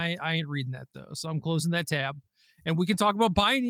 I I ain't reading that though, so I'm closing that tab, and we can talk about Pioneer.